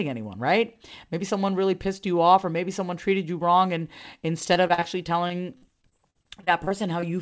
anyone, right? Maybe someone really pissed you off or maybe someone treated you wrong and instead of actually telling that person how you